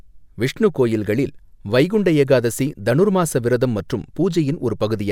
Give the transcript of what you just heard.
விஷ்ணு கோயில்களில் வைகுண்ட ஏகாதசி தனுர்மாஸ விரதம் மற்றும் பூஜையின் ஒரு